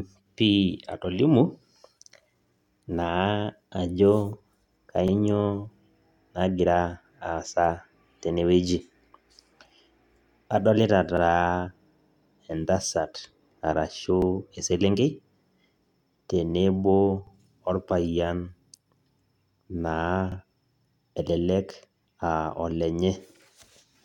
pii atolimu, naa ajo kainyoo nakira aasa tene wueji. Adolita taa entasat arashu eselenkei. Tenebo orpayian naa elelek aa olenye.